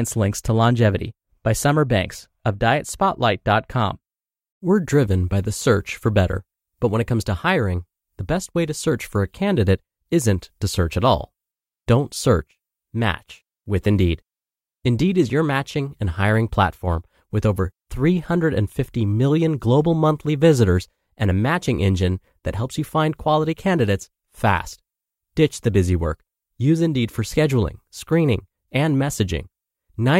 Links to Longevity by Summer Banks of DietSpotlight.com. We're driven by the search for better, but when it comes to hiring, the best way to search for a candidate isn't to search at all. Don't search, match with Indeed. Indeed is your matching and hiring platform with over 350 million global monthly visitors and a matching engine that helps you find quality candidates fast. Ditch the busy work. Use Indeed for scheduling, screening, and messaging.